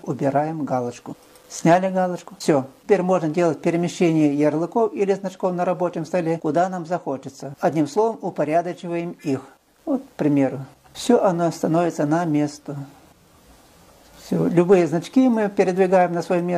Убираем галочку. Сняли галочку. Все. Теперь можно делать перемещение ярлыков или значков на рабочем столе, куда нам захочется. Одним словом, упорядочиваем их. Вот, к примеру, все оно становится на место. Все, любые значки мы передвигаем на свое